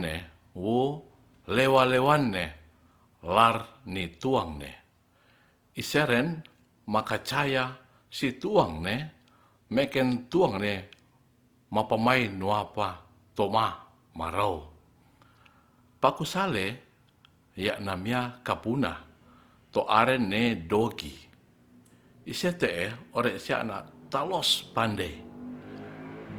wo lewalewane lar ni tuang ne iseren makacaya si tuangne meken tuangne mapamainuapa toma marow pakusale wianamia kapuna toaren ne doki isete'e ore'sia'na talos pandei